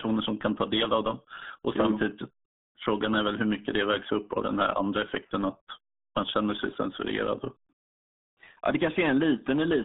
personer som kan ta del av dem. Och samtidigt, jo. frågan är väl hur mycket det vägs upp av den här andra effekten att man känner sig censurerad. Och... Ja, det kanske är en liten elit